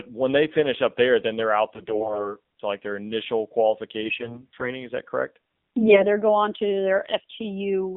when they finish up there, then they're out the door to like their initial qualification training. Is that correct? Yeah, they go on to their FTU,